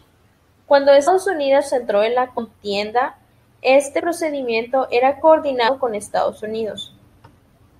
Cuando Estados Unidos entró en la contienda, este procedimiento era coordinado con Estados Unidos.